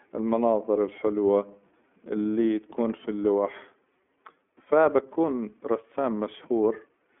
المناظر الحلوة إللي تكون في اللوحة، فبكون رسام مشهور